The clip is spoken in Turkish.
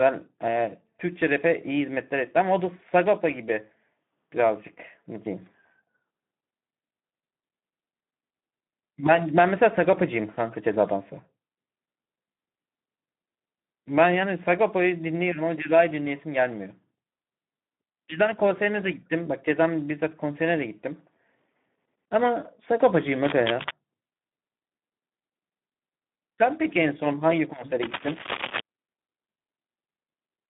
güzel e, Türkçe rap'e iyi hizmetler etti ama o da Sagopa gibi birazcık ne diyeyim. Ben ben mesela Sagopacıyım kanka Ceza'dansa. Ben yani Sagopa'yı dinliyorum ama Ceza'yı dinleyesim gelmiyor. Ceza'nın konserine de gittim. Bak Ceza'nın bizzat konserine de gittim. Ama Sagopacıyım aga ya. Sen peki en son hangi konsere gittin?